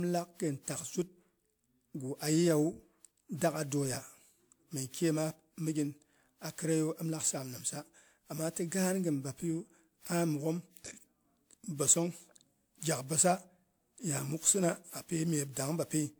lak gintak zutgu a yɨiyawu. Da'ga doya, min kyema migin a kareiyu am lak samang nimsa. Ama tigaan nim bapiyu ah mukghim bossong gyak bossa ya muksina api byep dang bapi